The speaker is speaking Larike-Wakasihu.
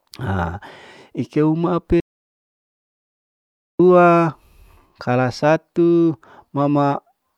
ha ikeu ma pea dua, kalas satu mama